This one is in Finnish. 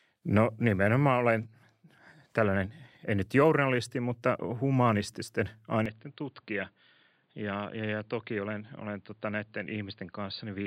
No nimenomaan olen tällainen, en nyt journalisti, mutta humanististen aineiden tutkija. Ja, ja, ja toki olen, olen tota näiden ihmisten kanssa